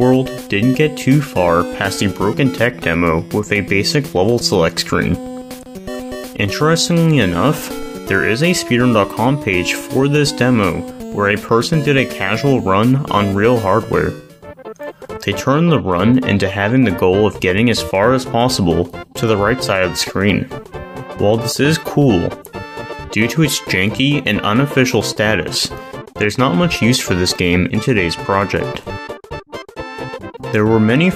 World didn't get too far past a broken tech demo with a basic level select screen. Interestingly enough, there is a speedrun.com page for this demo where a person did a casual run on real hardware. They turned the run into having the goal of getting as far as possible to the right side of the screen. While this is cool, due to its janky and unofficial status, there's not much use for this game in today's project. There were many